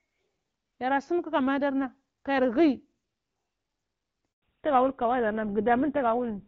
yara som kaka modarna mayar nnghi wal kaka wazar na gudambheni tugada wulai